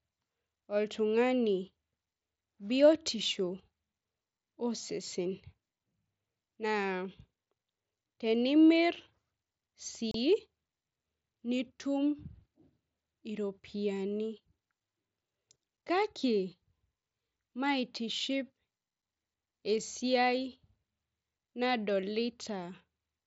oltungani bitisho osesen naa tenimir sii nitum iropiyiani , kake maitiship esiai nadolita